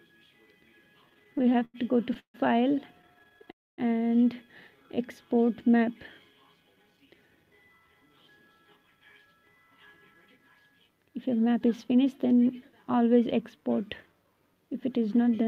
we have to go to file and export map if your map is finished then always export if it is not